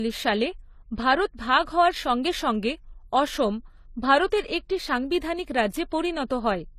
সালে ভারত ভাগ হওয়ার সঙ্গে সঙ্গে অসম ভারতের একটি সাংবিধানিক রাজ্যে পরিণত হয়।